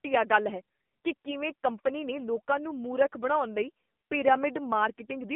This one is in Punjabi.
ਘਟੀਆ ਗੱਲ ਹੈ ਕੀ ਕਿਵੇਂ ਕੰਪਨੀ ਨੇ ਲੋਕਾਂ ਨੂੰ ਮੂਰਖ ਬਣਾਉਣ ਲਈ ਪਿਰਾਮਿਡ ਮਾਰਕੀਟਿੰਗ ਦੀ